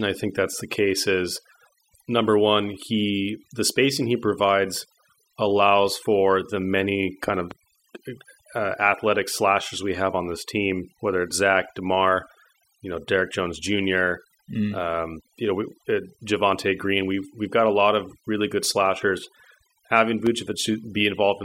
I think that's the case is number one, he the spacing he provides allows for the many kind of uh, athletic slashers we have on this team, whether it's Zach Demar, you know Derek Jones Jr. Mm. Um, you know, we, uh, Javonte Green. We've we've got a lot of really good slashers having Vucevic be involved